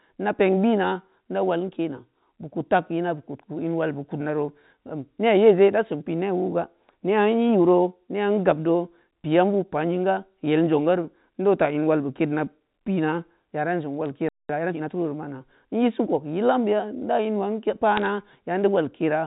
in da peng bina ida wal kena beu kudta keu ina beu kud keu in walbe kudnaro neyeze dasin pin ne wuuga neya eiro neya in gabdo pi am wuu pan in ga yel jong garu idauta in walbe kedna pina ya dansi wal kera ya dansi ina turu wori reu mana in ei senkoh keu yil ambeya inda in wan ke pana yanda wal kera